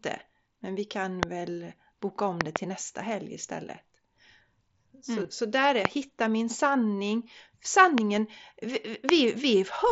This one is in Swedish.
Men vi kan väl boka om det till nästa helg istället. Mm. Så, så, där är jag, hitta min sanning. Sanningen, vi, vi, vi hör